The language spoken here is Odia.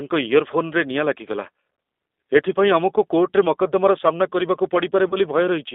ତାଙ୍କ ଇଅର୍‌ଫୋନ୍‌ରେ ନିଆଁ ଲାଗିଗଲା । ଏଥିପାଇଁ ଆମକୁ କୋର୍ଟ୍‌ରେ ମକଦ୍ଦମାର ସାମ୍ନା କରିବାକୁ ପଡ଼ିପାରେ ବୋଲି ଭୟ ରହିଚି